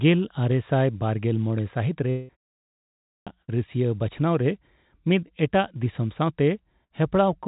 ᱜᱮᱞ ᱟᱨᱮᱥᱟᱭ ᱵᱟᱨᱜᱮᱞ ᱢᱚᱲᱮ ᱥᱟᱹᱦᱤᱛ ᱨᱟᱹᱥᱭᱟᱹ ᱵᱟᱪᱷᱱᱟᱣ ᱨᱮ ᱢᱤᱫ ᱮᱴᱟᱜ ᱫᱤᱥᱚᱢ ᱥᱟᱸᱣᱛᱮ ᱦᱮᱯᱨᱟᱣ